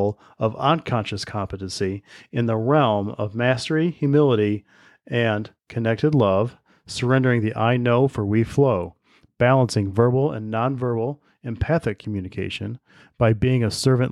of unconscious competency in the realm of mastery, humility, and connected love, surrendering the I know for we flow, balancing verbal and nonverbal empathic communication by being a servant